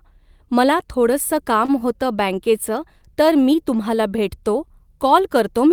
मला थोडंसं काम होतंं बॅंंकेचं तर मी तुम्हाला भेटतो, कॉल करतो